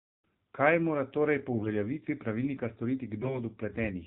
Kaj mora torej po uveljavitvi pravilnika storiti kdo od vpletenih?